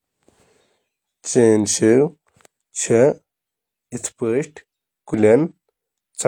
چین سا چُھ اکھ گیس،